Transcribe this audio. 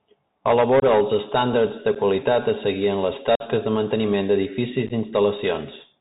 Elabora els estàndards de qualitat a seguir en les tasques de manteniment d'edificis i instal·lacions.